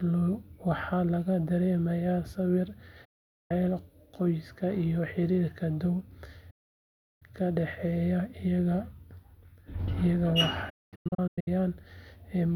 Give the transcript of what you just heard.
qoslayowaxa laga dareemayaa sawirka jacaylka qoyska iyo xiriirka dhow ka dhexeeya iyagawaxay tilmaamaysaa